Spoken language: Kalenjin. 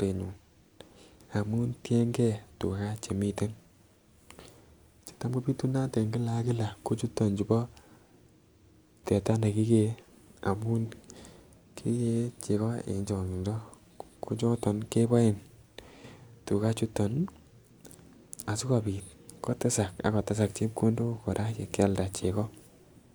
korenyun amun tiengee tuga che tam komiten. Che tam kopitunat en Kila ak Kila ko chuton chubo teta ne kigee amun kigee chego en chogindo ko choton keboen tuga chuton asikopit kotesak ak kotesak chepkondok koraa yegkyanda chego